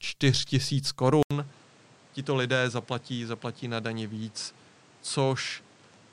4 tisíc korun. Tito lidé zaplatí, zaplatí na daně víc, což